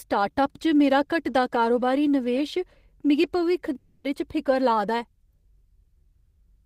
Startup च मेरा घटदा कारोबारी नवेश मिगी भविक्ख बारे च फिकर ला दा ऐ।